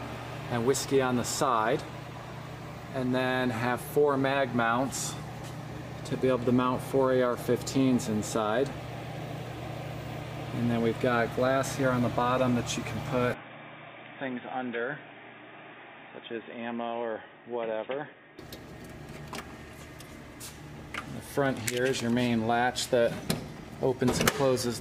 and whiskey on the side and then have four mag mounts to be able to mount four AR-15s inside. And then we've got glass here on the bottom that you can put things under, such as ammo or whatever. the front here is your main latch that opens and closes